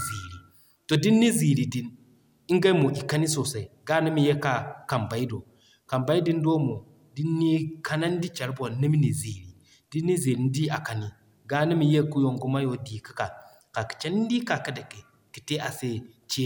ziiri. Da din ni ziiri din, ngey mo i kani sosai, g'a nima ye k'a kambey do. Kambey din do mo din n'i kanandi care boŋ nima ni ziiri, din ni ziiri nidi a kani g'a nima ye ka nangu mayo di ka k'a ka cannndi k'a ka dake ka te a se